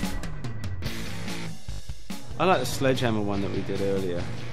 I like the sledgehammer one that we did earlier.